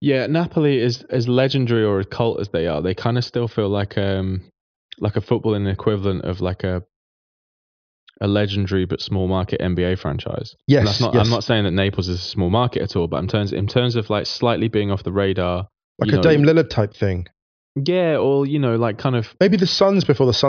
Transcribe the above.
Yeah, Napoli is as legendary or as cult as they are. They kind of still feel like um like a footballing equivalent of like a a legendary but small market NBA franchise. Yes, not, yes, I'm not saying that Naples is a small market at all, but in terms in terms of like slightly being off the radar, like a know, Dame Lillard type thing. Yeah, or you know, like kind of maybe the Suns before the Suns